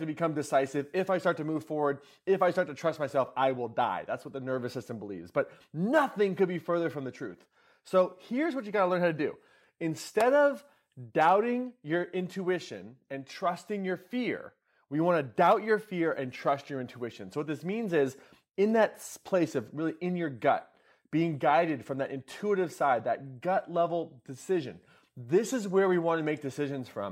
to become decisive, if I start to move forward, if I start to trust myself, I will die. That's what the nervous system believes. But nothing could be further from the truth. So here's what you gotta learn how to do. Instead of doubting your intuition and trusting your fear, we want to doubt your fear and trust your intuition. So, what this means is in that place of really in your gut, being guided from that intuitive side, that gut level decision, this is where we want to make decisions from.